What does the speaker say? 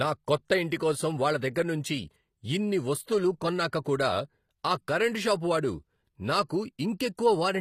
నా కొత్త ఇంటి కోసం వాళ్ళ దగ్గరనుంచి ఇన్ని వస్తులు కొన్నాక కూడా ఆ కరెంటు షాపు వాడు నాకు ఇంకెక్కువ వారంటీ